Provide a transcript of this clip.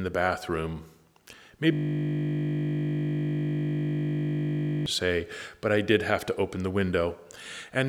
the bathroom. Maybe say, but I did have to open the window. And